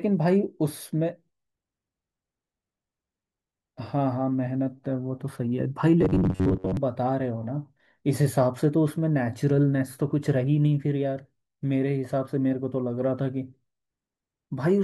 लेकिन भाई उसमें हाँ हाँ मेहनत है, वो तो सही है भाई लेकिन जो तुम बता रहे हो ना इस हिसाब से तो उसमें नेचुरलनेस तो कुछ रही नहीं फिर यार मेरे हिसाब से मेरे को तो लग रहा था कि भाई